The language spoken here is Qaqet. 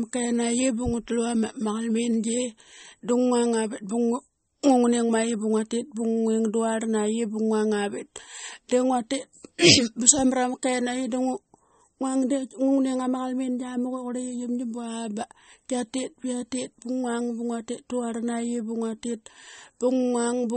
ma kenaqi ba ngu tlu ama ma qalmingi. Da ngu ngang avit ba nau nguning ma qi ba ngua tit ba ngu ngung duarl naqi ba ngu ngang avit. De ngua tit ba samara ma kenaqi du ngu, nguang de tika ngunging ama qalmingia muk i qurli ya qiamngim. Ngu ngang ba ngua tit tuarl naqi ba ngua tit, ba ngu ngang ba